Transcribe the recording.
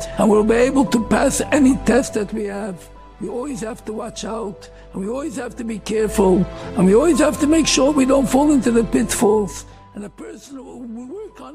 and we'll be able to pass any test that we have. We always have to watch out and we always have to be careful and we always have to make sure we don't fall into the pitfalls. And a person will work on